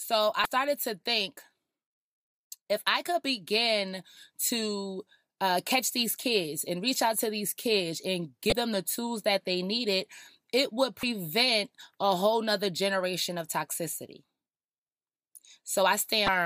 So I started to think if I could begin to uh, catch these kids and reach out to these kids and give them the tools that they needed it would prevent a whole nother generation of toxicity. So I stand firm